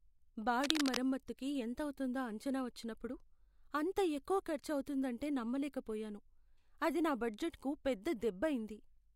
Body మరమ్మతుకి ఎంతవుతుందో అంచనా వచ్చినప్పుడు , అంత ఎక్కువ ఖర్చు అవుతుందంటే నమ్మలేకపోయాను. అది నా బడ్జెట్కు పెద్ద దెబ్బైంది.